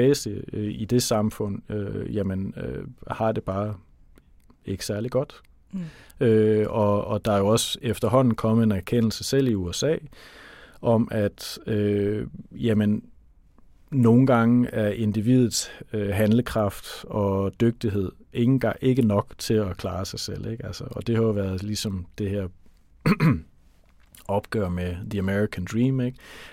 svageste øh, i det samfund, øh, jamen, øh, har det bare ikke særlig godt. Mm. Øh, og, og der er jo også efterhånden kommet en erkendelse selv i USA om, at øh, jamen, nogle gange er individets øh, handlekraft og dygtighed gang, ikke nok til at klare sig selv. Ikke? Altså, og det har jo været ligesom det her opgør med The American Dream, ikke?